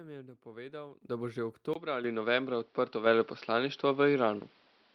je napovedal, da bo že oktobra ali novembra odprto veleposlaništvo v Iranu.